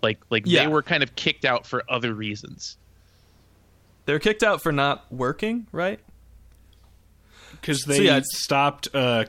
Like like yeah. they were kind of kicked out for other reasons. They're kicked out for not working, right? Because they so, yeah, stopped uh,